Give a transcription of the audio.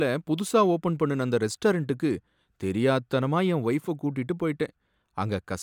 புதுசா ஓபன் பண்ணுன அந்த ரெஸ்டாரண்டுக்கு தெரியாத்தனமா என் வொய்ஃப கூட்டிட்டு போயிட்டேன், அங்க